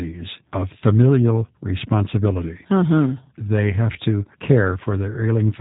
of familial responsibility. Uh-huh. They have to care for their ailing